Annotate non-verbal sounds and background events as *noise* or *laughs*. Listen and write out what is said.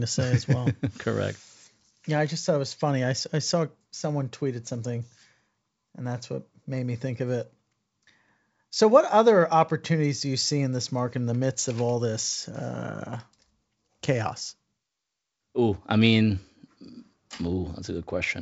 to say as well *laughs* correct yeah i just thought it was funny I, I saw someone tweeted something and that's what made me think of it so what other opportunities do you see in this market in the midst of all this uh, chaos oh i mean Ooh, that's a good question.